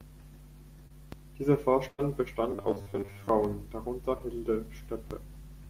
Dieser Vorstand bestand aus fünf Frauen, darunter Hilde Steppe.